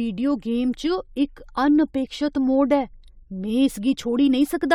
Video game च इक अनअपेक्षत मोड़ ऐ। में इसगी छोड़ी नेईं सकदा!